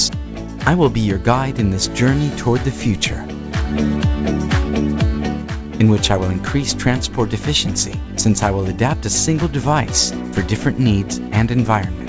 I will be your guide in this journey toward the future, in which I will increase transport efficiency since I will adapt a single device for different needs and environments.